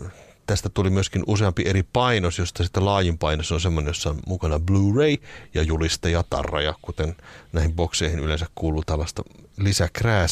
tästä tuli myöskin useampi eri painos, josta sitten laajin painos on semmoinen, jossa on mukana Blu-ray ja juliste ja tarraja, kuten näihin bokseihin yleensä kuuluu tällaista lisäkrääsää.